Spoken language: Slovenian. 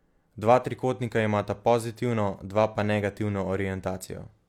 Dva trikotnika imata pozitivno, dva pa negativno orientacijo.